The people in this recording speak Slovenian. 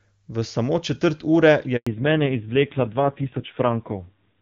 V samo četrt ure iz mene izvlekla dva tisoč frankov.